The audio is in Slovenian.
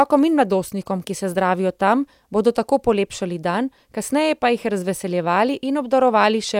Otrokom in mladostnikom, ki se zdravijo tam, bodo tako polepšali dan, kasneje pa jih razveseljevali in obdarovali še